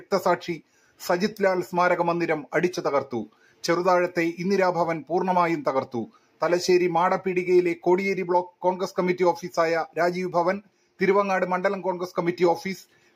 രക്തസാക്ഷി സജിത് ലാൽ സ്മാരക മന്ദിരം അടിച്ചു തകർത്തു ചെറുതാഴത്തെ ഇന്ദിരാഭവൻ പൂർണ്ണമായും തകർത്തു തലശ്ശേരി മാടപ്പീടികയിലെ കോടിയേരി ബ്ലോക്ക് കോൺഗ്രസ് കമ്മിറ്റി ഓഫീസായ രാജീവ് ഭവൻ തിരുവങ്ങാട് മണ്ഡലം കോൺഗ്രസ് കമ്മിറ്റി ഓഫീസ്